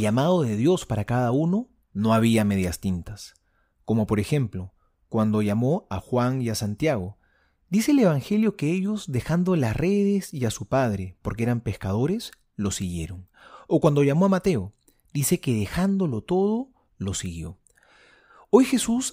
llamado de Dios para cada uno, no había medias tintas. Como por ejemplo, cuando llamó a Juan y a Santiago, Dice el Evangelio que ellos, dejando las redes y a su padre, porque eran pescadores, lo siguieron. O cuando llamó a Mateo, dice que dejándolo todo, lo siguió. Hoy Jesús,